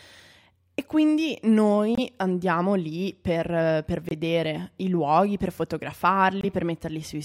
E quindi noi andiamo lì per, per, vedere i luoghi, per fotografarli, per metterli sui